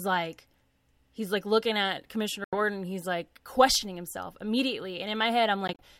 like, he's like looking at Commissioner Gordon. He's like questioning himself immediately. And in my head, I'm like,